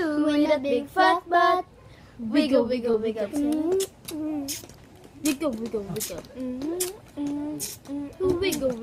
do with that big fat butt. Wiggle, wiggle, wiggle. Mm -hmm. Wiggle, wiggle, wiggle. Mm -hmm. Wiggle, wiggle,